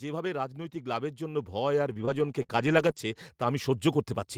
যেভাবে রাজনৈতিক লাভের জন্য ভয় আর বিভাজনকে কাজে লাগাচ্ছে, তা আমি সহ্য করতে পারছি